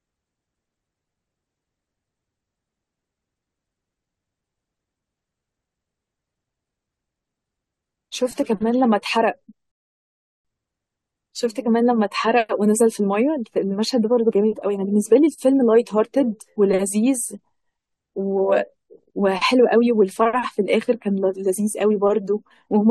شفت كمان لما اتحرق شفت كمان لما اتحرق ونزل في الميه المشهد ده برضه جامد قوي انا بالنسبه لي الفيلم لايت هارتد ولذيذ و... وحلو قوي والفرح في الاخر كان ل- لذيذ قوي برضو وهما